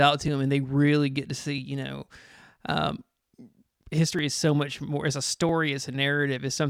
out to them and they really get to see, you know, um, history is so much more as a story, as a narrative, is something